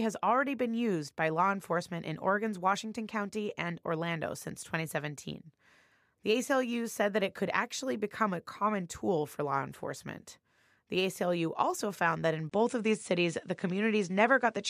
has already been used by law enforcement in Oregon's Washington County and Orlando since 2017. The ACLU said that it could actually become a common tool for law enforcement. The ACLU also found that in both of these cities, the communities never got the